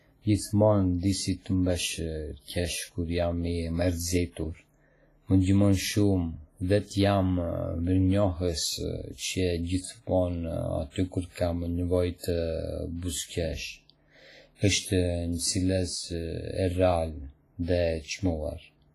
Gjithmonë di si të më bësh të qesh kur jam i mërzitur... më ndihmon shumë dhe të jam mirënjohës që je gjithmonë aty kur kam nevojë të buzëqesh. Është një cilësi e rrallë dhe e çmuar.